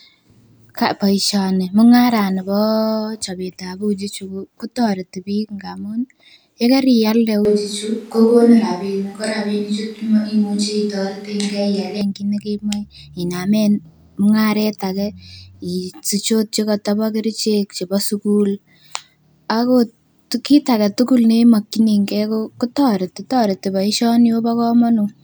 boisioni mung'aranibo chobetab uji chu kotoreti biik ngamun yekerialde uji chu kokonin rapinik. Ko rapinik chu imuche itoretengee ialen kit nekemoe inamen mung'aret age isich ot chekotobo kerichek chebo sugul akot kit age tugul nemokyini gee kotoreti toreti boisioni akobo komonut